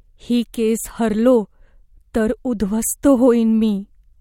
ही case हरलो तर उध्वस्त होईन मी.